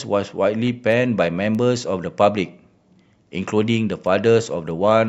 was widely panned by members of the public including the fathers of the one